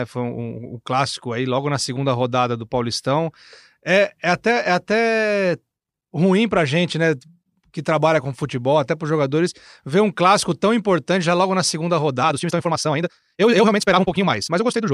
Foi um, um clássico aí, logo na segunda rodada do Paulistão. É, é, até, é até ruim pra gente, né? Que trabalha com futebol, até para os jogadores, ver um clássico tão importante já logo na segunda rodada, os times estão em formação ainda. Eu, eu realmente esperava um pouquinho mais, mas eu gostei do jogo.